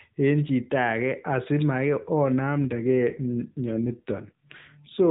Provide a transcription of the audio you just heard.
en chito age asi onamdakei mioniton. So